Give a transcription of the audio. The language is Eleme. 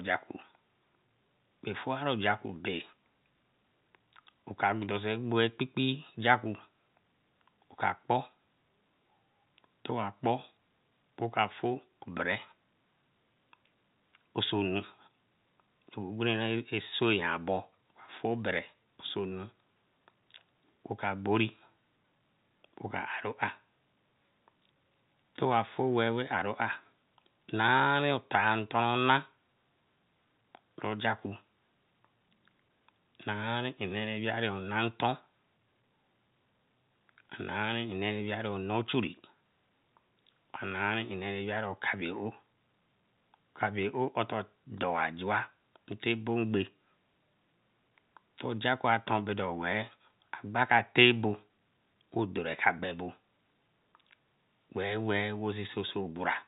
ojakpo. Bae foe wa ojakpo bae, oka gbo ekpikpi jakpo. oka kpor. Towa kpor, boro ka fo obere osonu, gbere osoe na bo, oka fo obere osonu, oka boree, oka aru ar. Towa fo weeh aru ar, nari otar nton nah ojakpo, nari enu ra weeri onanton, naeri enu ra weeri onuchiri, naeri enu ra weeri okabeoou. Te ojkpo aton bodo weeh, agba ka teh abo ko dere ka gbebo weeh weeh wesinsinso bura.